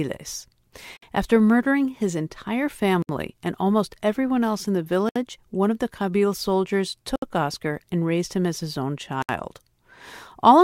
Kaibiles. After murdering his entire family and almost everyone else in the village, one of the Kaibil soldiers took Oscar and raised him as his own child. All